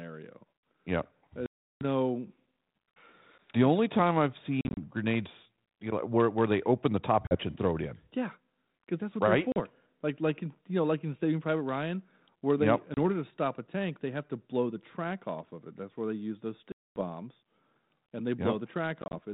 scenario. Yeah. Uh, no. The only time I've seen grenades you know, where where they open the top hatch and throw it in. Yeah, because that's what right? they're for. Like like in, you know like in Saving Private Ryan, where they yep. in order to stop a tank they have to blow the track off of it. That's where they use those sticky bombs, and they blow yep. the track off, and